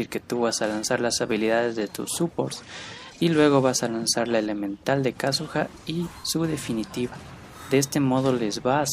que tú vas a lanzar las habilidades de tus supports y luego vas a lanzar la elemental de Kazuha y su definitiva. De este modo les va a